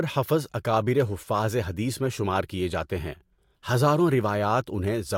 حفص اکابرِ حُفّاظِ حدیث میں شمار کئے جاتے ہیں، ہزاروں روایات انہیں